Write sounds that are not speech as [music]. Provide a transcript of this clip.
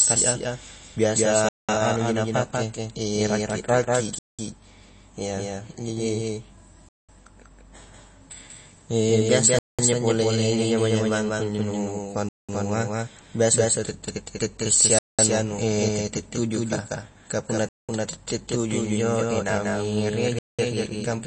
kassia, biasa anuji napake [hesitation] raki'-raki' iya injonji [hesitation] biasa injo pole injo jama-jamangko injo nu ku anua biasa tette-tette sianu [hesitation] tette tujuh ka kah punna tette tujuhki injo [hesitation] naungi erea jadi gampangi